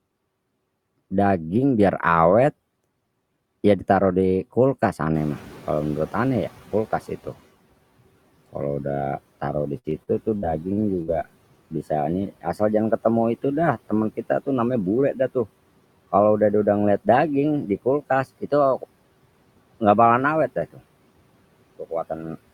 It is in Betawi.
daging biar awet ya ditaruh di kulkas ane mah kalau menurut ane ya kulkas itu, kalau dah taruh disitu tuh daging juga bisa ni asal jangan ketemu itu dah temen kita namanya bule dah tu kalau dia udah ngelihat daging di kulkas itu nggak bakalan awet deh tu kuatan